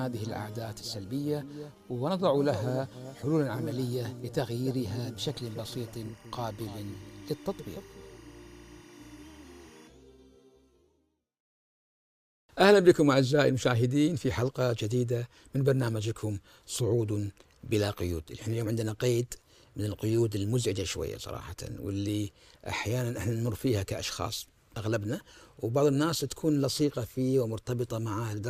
هذه العادات السلبية ونضع لها حلول عملية لتغييرها بشكل بسيط قابل للتطبيق أهلا بكم أعزائي المشاهدين في حلقة جديدة من برنامجكم صعود بلا قيود الحين اليوم عندنا قيد من القيود المزعجة شوية صراحة واللي أحيانا احنا نمر فيها كأشخاص اغلبنا وبعض الناس تكون لصيقه فيه ومرتبطه معاه لدرجه